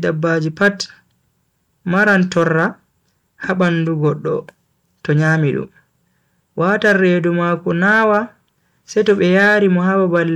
dabbaji pat maran torra ha bandu goddo to nyami dum, watan redu mako nawa seto be yari mo ha babal